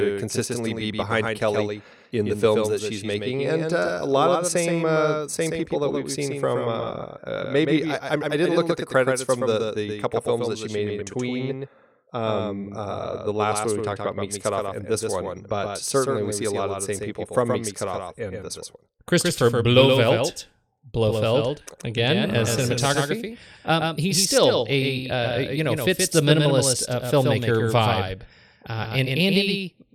to consistently be behind Kelly in the films that she's making, and uh, a lot of the same uh, same people that we've seen from. Uh, uh, maybe I, I didn't look at the credits from the the couple films that she made in between um, uh, the last one we talked about Meeks Cutoff and this one, but certainly we see a lot of the same people from Meeks Cutoff and this one. Christopher Blauvelt, Blauvelt again ah, as uh, cinematography. Yes. Um, he's still a uh, you know fits the minimalist uh, filmmaker vibe. Uh, and Andy,